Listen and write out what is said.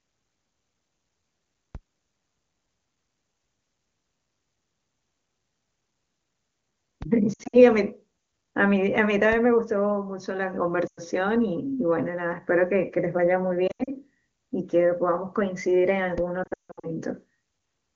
Sí, a mí, a mí, a mí también me gustó mucho la conversación y, y bueno, nada, espero que, que les vaya muy bien y que podamos coincidir en algún otro momento.